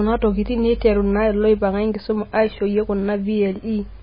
kuna tokiting', neiteru naa iloipanga enkisuma aishooyio kuna VLE